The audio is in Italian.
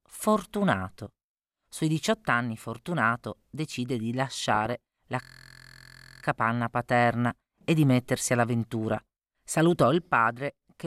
Fortunato. Sui 18 anni Fortunato decide di lasciare la capanna paterna e di mettersi all'avventura. Salutò il padre che